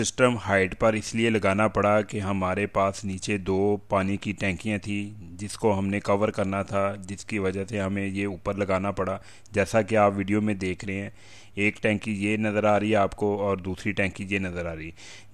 system height पर इसलिए लगाना पड़ा कि हमारे पास नीचे दो पानी की टैंकियाँ थी जिसको हमने कवर करना था जिसकी वजह से हमें ये ऊपर लगाना पड़ा जैसा कि आप वीडियो में देख रहे हैं एक टैंकी ये नज़र आ रही है आपको और दूसरी टैंकी ये नज़र आ रही है